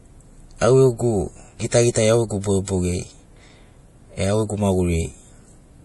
au gegu gitagitai au gegu bogebogeai e au gegu maguriai